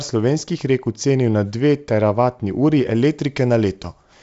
slovenskih rek ocenil na dve teravatni uri elektrike na leto.